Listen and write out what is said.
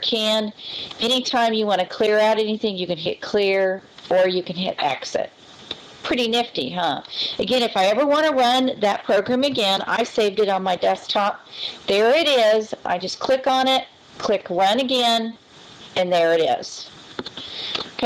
can. Anytime you want to clear out anything, you can hit clear or you can hit exit. Pretty nifty, huh? Again, if I ever want to run that program again, I saved it on my desktop. There it is. I just click on it, click run again, and there it is. Okay,